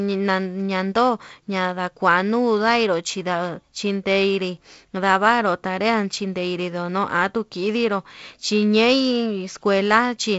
niña ninando ñanda kuauu yainro chida chindeinri ndavaru tarea chindeiri ndono atuu kidiró, chiñei escuela